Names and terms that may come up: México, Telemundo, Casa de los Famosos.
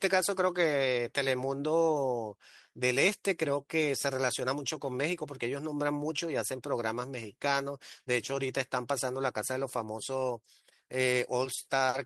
este caso creo que Telemundo del Este creo que se relaciona mucho con México, porque ellos nombran mucho y hacen programas mexicanos. De hecho, ahorita están pasando la Casa de los Famosos eh, All Star,